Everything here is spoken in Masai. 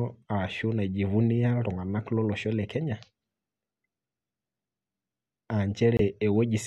ashu naijifunia iltunganak lekenya, aa eweji